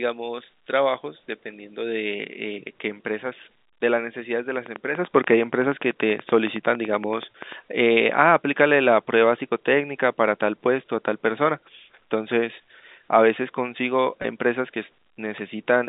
digamos, trabajos dependiendo de eh, qué empresas, de las necesidades de las empresas, porque hay empresas que te solicitan, digamos, eh, ah, aplícale la prueba psicotécnica para tal puesto, a tal persona. Entonces, a veces consigo empresas que s- necesitan